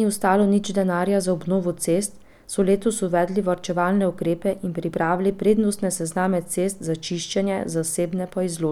ni ostalo nič denarja za obnovo cest, so letos uvedli varčevalne ukrepe in pripravili prednostne sezname cest za čiščenje, zasebne pa